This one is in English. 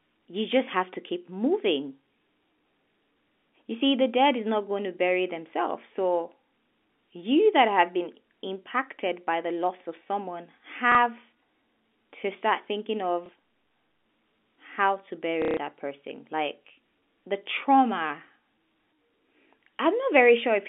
you just have to keep moving. You see, the dead is not going to bury themselves. So, you that have been impacted by the loss of someone have to start thinking of how to bury that person. Like the trauma. I'm not very sure if